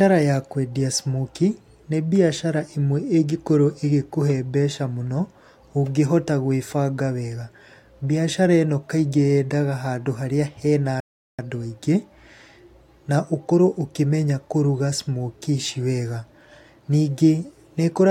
ya kwendia smokie nĩ mbiacara ĩmwe ingĩkorwo ĩgĩkũhee mbeca mũno, ũngĩhota gwĩbanga wega. Mbiacara ĩno kaingĩ yendaga handũ harĩa hena andũ aingĩ. Na ũkorwo ũkĩmenya kũruga smokie ici wega. Ningĩ nĩ ĩkoragwo